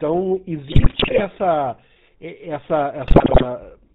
Então, existe essa essa essa